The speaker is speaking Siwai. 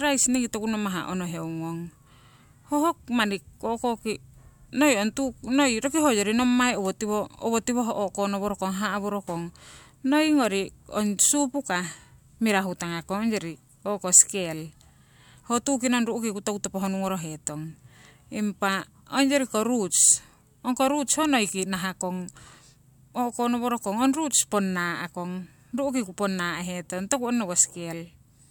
rais ningii toku namah onoheungong, hoho manni o'koki noi ong tuu roki hoyori owotiwo o'konoworokong haha' worokong. Noi ngori ong supukah mirahu tangakong ongyori o'ko skel, ho tuu ki nong ru'kiku toku topo honungorohetong. Impa ongyori ko roots, ong ko roots noiki nahakong o'konowokong ong roots ponna kong, ru'kiku ponna hetong toku onnowo skel.